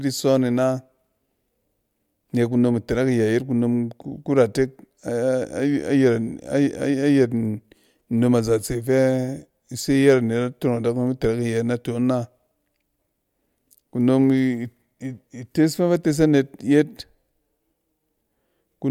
nidi sɔn ina nek kunom itɛrɛk iyɛ yet kanom ku ratek ayɛt nnom azatse fɛ ise yɛt anet na tonong adakunom itɛrɛk iyɛ naton na. kunon i-ites fɛ bates anet, yet